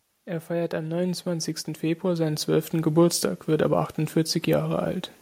Er feiert am neunundzwanzigsten Februar seinen zwölften Geburtstag, wird aber achtundvierzig Jahre alt.